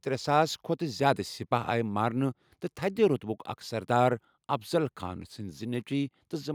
ترےساس کھۄتہٕ زِیٛادٕ سِپاہ آیہِ مارنہٕ تہٕ تھدِ روطبٗك اكھ سردار ، افضل خانٕ سندِ زٕ نیٚچِوِ تہٕ زٕ